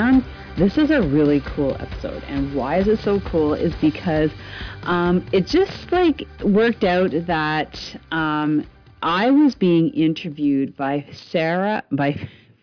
And this is a really cool episode. And why is it so cool is because um, it just like worked out that um, I was being interviewed by Sarah, by